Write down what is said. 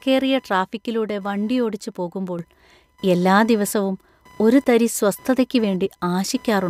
തിരക്കേറിയ ട്രാഫിക്കിലൂടെ വണ്ടിയോടിച്ച് പോകുമ്പോൾ എല്ലാ ദിവസവും ഒരു തരി സ്വസ്ഥതയ്ക്ക് വേണ്ടി ആശിക്കാറുണ്ട്